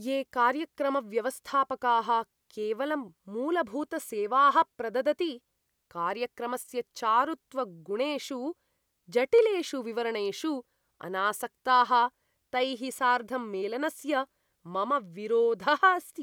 ये कार्यक्रमव्यवस्थापकाः केवलं मूलभूतसेवाः प्रददति, कार्यक्रमस्य चारुत्वगुणेषु जटिलेषु विवरणेषु अनासक्ताः, तैः सार्धं मेलनस्य मम विरोधः अस्ति।